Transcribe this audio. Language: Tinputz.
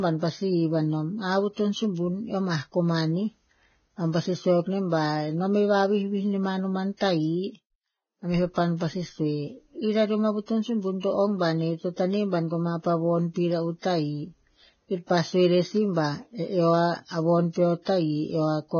namban pasi hiv anom, "a vuton sumbun, eom ha komani?", nom pasi sue akuk nem ba. "Nom me va vihvih nem noman tahi." A meh papan pasi sue, ir arium o vuton sumbun to ong ban en to taneh ban koma pa von pir a'u tahi. Kir pa sue rer sih ba eh eo a von peo tahi, eo a